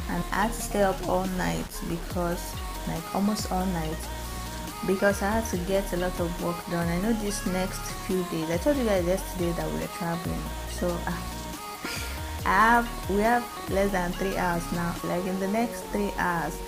and I had to stay up all night because like almost all night because I had to get a lot of work done. I know this next few days. I told you guys yesterday that we are traveling, so I have we have less than three hours now. Like in the next three hours,